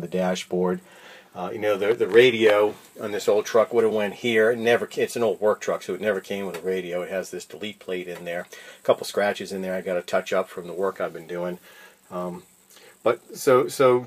the dashboard. Uh, you know, the, the radio on this old truck would have went here. It never, it's an old work truck, so it never came with a radio. It has this delete plate in there. A couple scratches in there I got to touch up from the work I've been doing. Um, but so, so